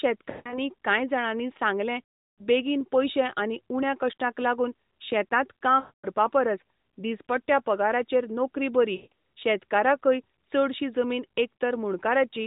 शेतकारांनी कांय जाणांनी सांगलें बेगीन पयशे आनी उण्या कश्टांक लागून शेतांत काम करपा परस दिसपट्ट्या पगाराचेर नोकरी बरी शेतकाराकय चडशी जमीन एक तर मुणकाराची